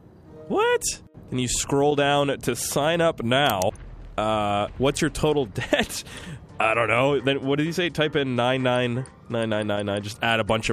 What? And you scroll down to sign up now. Uh, what's your total debt? I don't know. Then what did he say? Type in 999999, just add a bunch